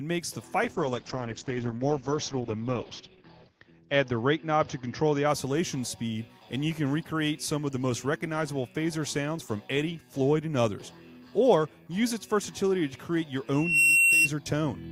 and makes the Pfeiffer Electronics phaser more versatile than most. Add the rate knob to control the oscillation speed, and you can recreate some of the most recognizable phaser sounds from Eddie, Floyd, and others. Or use its versatility to create your own unique phaser tone.